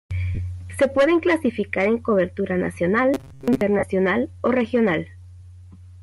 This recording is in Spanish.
Se pueden clasificar en cobertura nacional, internacional o regional.